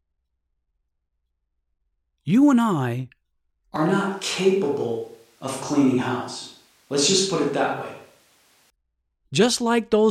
You and I are not capable of cleaning house. Let's just put it that way. Just like those